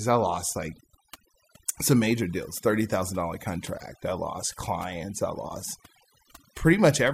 I lost like some major deals, thirty thousand dollar contract. I lost clients. I lost pretty much